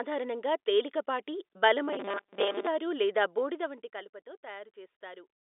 సాధారణంగా తేలికపాటి, బలమైన, దేవదారు లేదా బూడిద వంటి కలపతో తయారు చేస్తారు.